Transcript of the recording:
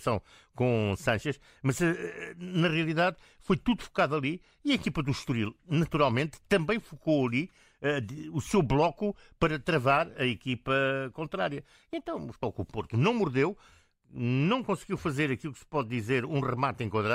com Sanches, mas eh, eh, na realidade foi tudo focado ali e a equipa do Estoril, naturalmente, também focou ali eh, o seu bloco para travar a equipa contrária. Então, o Porto não mordeu, não conseguiu fazer aquilo que se pode dizer um remate enquadrado,